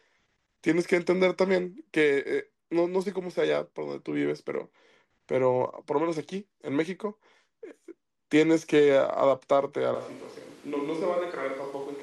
tienes que entender también que eh, no, no sé cómo sea allá por donde tú vives, pero, pero por lo menos aquí, en México, eh, tienes que adaptarte a la situación. No, no se vale caer tampoco en